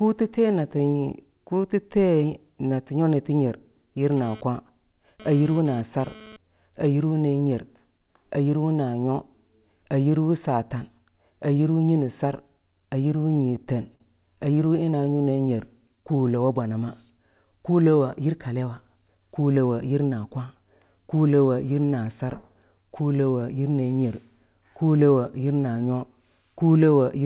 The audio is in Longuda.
kute na nyona nyer yirwu na kwa a yirwu na sar a yirwu na nyer ayirwu na nyo a yirwu satan ay yirwu nyirwu nyinasar a yirwu nyiteen a yirwu na nyo na nyer kulawo bwanama kulewa a yir kaliwa kulewo yir na kwa kulewa yir na sar kulewo